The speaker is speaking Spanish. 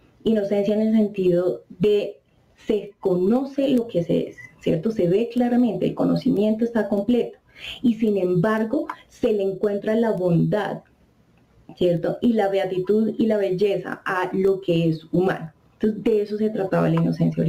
inocencia en el sentido de se conoce lo que se es, ¿cierto? Se ve claramente, el conocimiento está completo y sin embargo se le encuentra la bondad, ¿cierto? Y la beatitud y la belleza a lo que es humano. de eso se trataba la inocencia